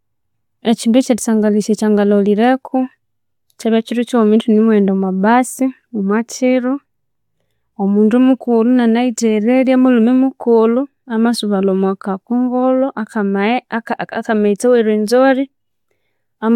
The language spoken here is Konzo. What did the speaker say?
Ekindu ekyerisangalhisya ekya ngalholhireko kyabya kiro kighuma ithune omwa bus omwa kiro omundu mukulhu amasubalha omwa kakongolho aka- akamaghetse ake rwenzori